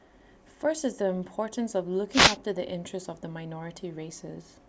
first is the importance of looking after the interest of the minority races